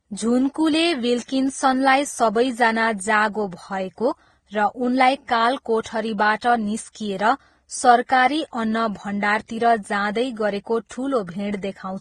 झुन्कूले विल्किन्सनलाई सबैजना जागो भएको र उनलाई कालकोठरीबाट निस्किएर सरकारी अन्नभण्डारतिर जाँदै गरेको ठुलो भिड देखाउँछ